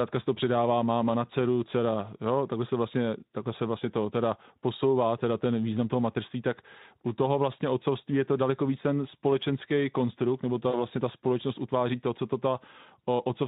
se to předává máma na dceru, dcera, jo, takhle se vlastně, takhle se vlastně to teda posouvá, teda ten význam toho materství, tak u toho vlastně otcovství je to daleko víc ten společenský konstrukt, nebo ta vlastně ta společnost utváří to, co to ta otcovská